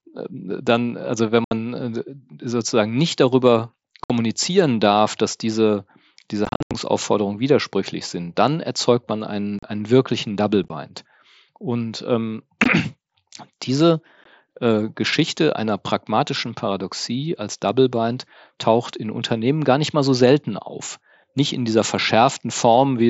dann, also wenn man äh, sozusagen nicht darüber kommunizieren darf, dass diese, diese Handlungsaufforderungen widersprüchlich sind, dann erzeugt man einen, einen wirklichen Double Bind. Und ähm, diese äh, Geschichte einer pragmatischen Paradoxie als Double Bind taucht in Unternehmen gar nicht mal so selten auf. Nicht in dieser verschärften Form, wie